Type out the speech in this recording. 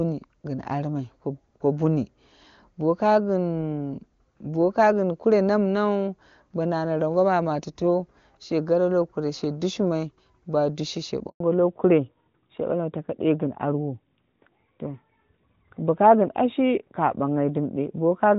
buyni gin armai ko buni, bo ka gin kure namnau bo nana rangi bo matuto she gare lo kure she dushimai ba dushe she bongo lo kurei she balmai tako de gin arwo. To boka gin ashi kai banghai dim de bo ka